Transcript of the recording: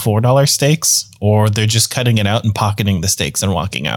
four dollar steaks, or they're just cutting it out and pocketing the steaks and walking out.